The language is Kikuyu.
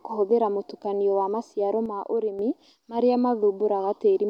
kũhũthĩra mũtukanio wa maciaro ma ũrĩmi marĩa mathumburaga tĩri